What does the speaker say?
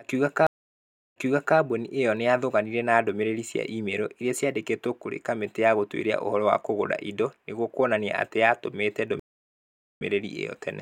Akiũga kambuni ĩyo nĩ ya thoganire na ndũmĩrĩri cia e-mailo. Iria ciandĩkĩtwo kũrĩ kamĩtĩ ya gũtuĩria ũhoro wa kũgũra indo. Nĩguo kuonania atĩ nĩ yatũmĩte ndũmĩrĩri ĩyo tene.